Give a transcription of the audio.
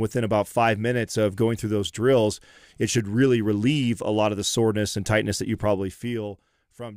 within about 5 minutes of going through those drills. It should really relieve a lot of the soreness and tightness that you probably feel from